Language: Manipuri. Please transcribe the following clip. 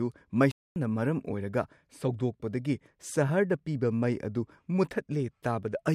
ꯃꯩꯁꯥꯅ ꯃꯔꯝ ꯑꯣꯏꯔꯒ ꯁꯧꯗꯣꯛꯄꯗꯒꯤ ꯁꯍꯔꯗ ꯄꯤꯕ ꯃꯩ ꯑꯗꯨ ꯃꯨꯊꯠꯂꯦ ꯇꯥꯕꯗ